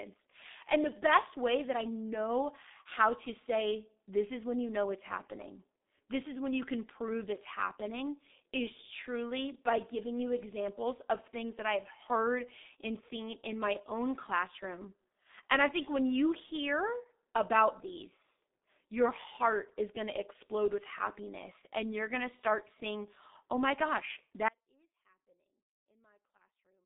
And the best way that I know how to say, this is when you know it's happening. This is when you can prove it's happening, is truly by giving you examples of things that I have heard and seen in my own classroom. And I think when you hear about these, your heart is going to explode with happiness and you're going to start seeing, oh my gosh, that